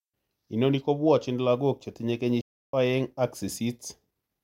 Inoni kopwanchin logok che tinye kenyisiek oeng ak sisit.